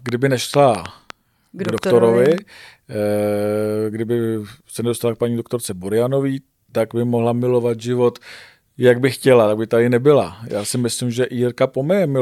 kdyby nešla k doktorovi. doktorovi. Eh, kdyby se nedostala k paní doktorce Burianový, tak by mohla milovat život jak by chtěla, tak by tady nebyla. Já si myslím, že Jirka Pomé